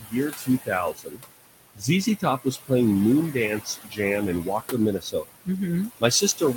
year 2000. ZZ Top was playing Moondance Jam in Walker, Minnesota. Mm-hmm. My sister worked